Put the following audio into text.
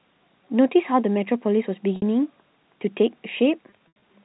notice how the metropolis was beginning to take shape